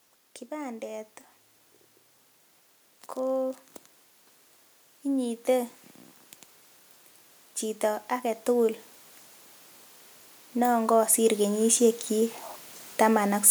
kibandet koo inyite chito agetugul nono kosir kenyisiekyik kenyisiet taman ak